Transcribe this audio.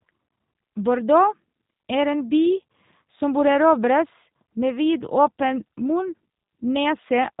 Bordeaux er en by som bør erobres med vidåpen munn, nese